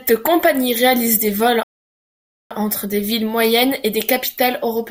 compagnie réalise des vols entre des villes moyennes et des capitales